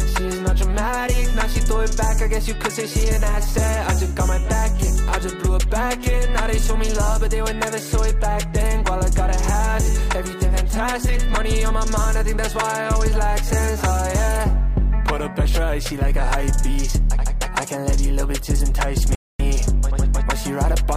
she is not dramatic Now she throw it back, I guess you could say she an asset I just got my back in, I just blew it back in Now they show me love, but they would never show it back then Guala gotta have it, everything fantastic Money on my mind, I think that's why I always lack sense, oh yeah Put up extra icy like a hype beast I, I, I can't let these little bitches entice me Once she ride up on